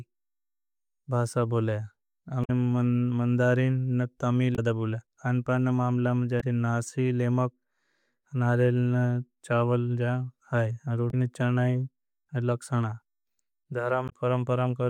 भासा बुले मन्धारिन न तमिल जादा बुले। मामला में जासे नासी लेमक नारेल न चावल जान है। न चनाई न लक्षणा न परमपरम